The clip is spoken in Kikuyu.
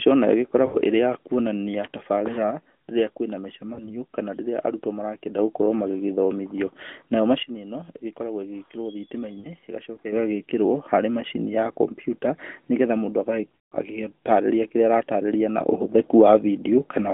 na ĩkoragwo ĩĩ ya kwonania tabarĩra, rĩrĩa kwĩna micemanio, kana hĩndĩria arũtwo marakorwo makĩenda magĩgĩthomithio. Nayo macini ĩno níĩ ĩkoragwo ĩgĩkĩrwo thitimainĩ, ĩgacoka ĩgagĩkĩrwo, harĩ macinini ya computer, nĩgetha mundu agĩgĩkorwo agĩgĩtarĩria kĩrĩa aratarĩrĩa na uhũthĩku wa video kana